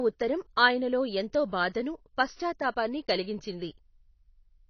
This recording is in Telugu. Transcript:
ఉత్తరం ఆయనలో ఎంతో బాధను, పశ్చాత్తాపాన్ని కలిగించింది.